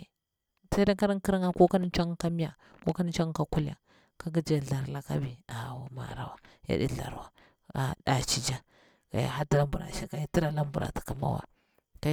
sai dai kanƙir nga ko kandi canga kamya ko kan canga ka kuleng ka gijath tharlakabi awo marawa yaɗi tharwa ah dacija, ka hyel harta labar ashir ka hyel tira lambur ata ka